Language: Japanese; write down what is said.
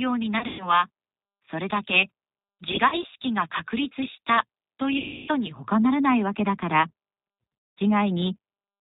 ようになるのは、それだけ自我意識が確立したといとに他ならないわけだから、一概に